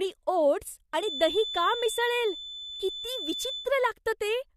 Oats आणि दही का मिसळेल? किती विचित्र लागतं ते.